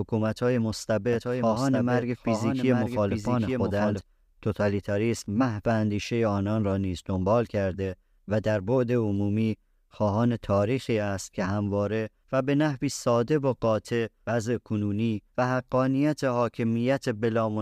حکومت های مستبد خواهان مرگ فیزیکی مخالفان خودند توتالیتاریسم محو اندیشه آنان را نیز دنبال کرده و در بعد عمومی خواهان تاریخی است که همواره و به نحوی ساده و قاطع وضع کنونی و حقانیت حاکمیت منازع